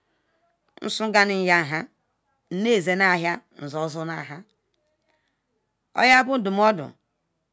sugana nhan nnezen a a hia od ndumod